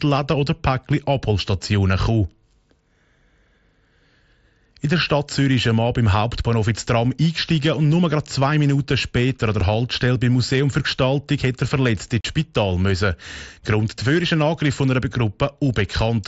oder Päckli-Abholstationen gekommen. In der Stadt Zürich ist ein Mann beim Hauptbahnhof ins Tram eingestiegen und nur gerade zwei Minuten später an der Haltestelle beim Museum für Gestaltung hat er verletzt ins Spital müssen. Grund dafür ist ein Angriff von einer Gruppe Unbekannten.